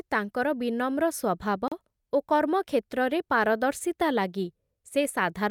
ତାଙ୍କର ବିନମ୍ର ସ୍ଵଭାବ, ଓ କର୍ମକ୍ଷେତ୍ରରେ ପାରଦର୍ଶିତା ଲାଗି, ସେ